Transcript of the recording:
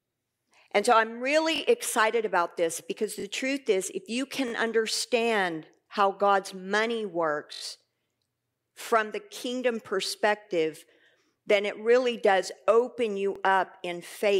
And so I'm really excited about this because the truth is, if you can understand how God's money works from the kingdom perspective, then it really does open you up in faith